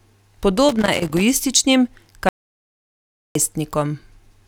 Podobna egoističnim, najstnikom.